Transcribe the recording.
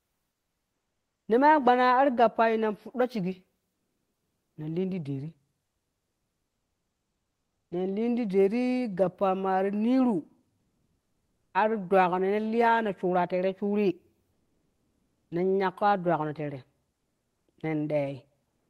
ne maa gbana ar gappai nen ⼲odɗo shiggi, nen lin ti deɗdi, nen lin ti deddii gappa maati niiru ar dwagino ye ne liya ne shura terei shuri, nen yakko ar dwagino tere, nen ɗei,